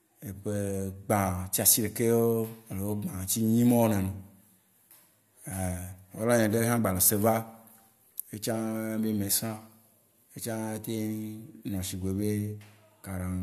eƒe gbã ti asi ɖeke wó alo gbã ti enyi mawó nene. Xɔlɔ nye ɖe tsã gba le seva. Yetsã wó yɔ nae be Mesan. Yetsã ete nɔ shigbe be